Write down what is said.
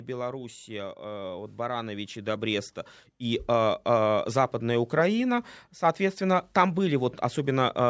Белоруссия вот Барановичи до Бреста и Западная Украина. Соответственно, там были, вот, особенно